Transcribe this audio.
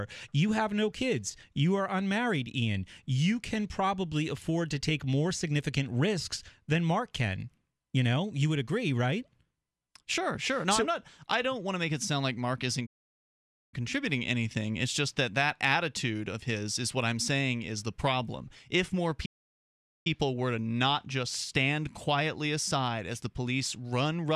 You have no kids. You are unmarried, Ian. You can probably afford to take more significant risks than Mark can. You know, you would agree, right? Sure, sure. No, so, I'm not. I don't want to make it sound like Mark isn't contributing anything. It's just that that attitude of his is what I'm saying is the problem. If more people were to not just stand quietly aside as the police run